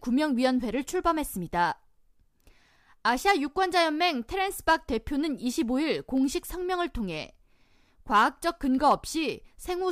구명위원회를 출범했습니다. 아시아 유권자연맹 테렌스 박 대표는 25일 공식 성명을 통해 과학적 근거 없이 생후